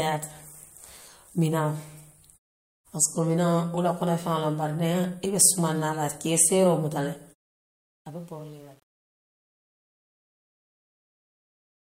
Wo lemu a ti, minaŋo pariseki minaŋo wula kono feŋo le mu a be i seeroo muta le i se a je a be boori la, i foo la a la hani ila fitaka a faa.